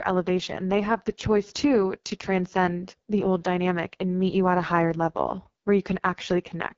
elevation. They have the choice too to transcend the old dynamic and meet you at a higher level where you can actually connect,